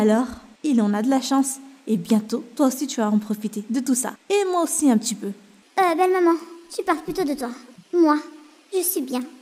alors, il en a de la chance. Et bientôt, toi aussi tu vas en profiter de tout ça. Et moi aussi un petit peu. Euh, belle maman, tu parles plutôt de toi. Moi, je suis bien